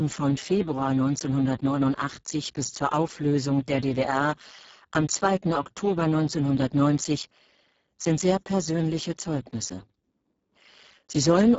von Februar 1989 bis zur Auflösung der DDR am 2. Oktober 1990, sind sehr persönliche Zeugnisse. Sie sollen